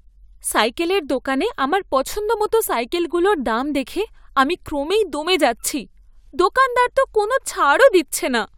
সাইকেলের দোকানে আমার পছন্দমতো সাইকেলগুলোর দাম দেখে আমি ক্রমেই দমে যাচ্ছি। দোকানদার তো কোনও ছাড়ও দিচ্ছে না।